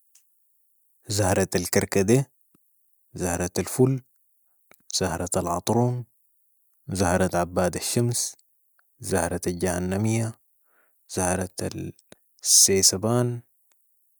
زهرة الكركدي ، زهرة الفل ، زهرة العطرون ، زهرة عباد الشمس ، زهرة الجهنمية، زهرة السيسبان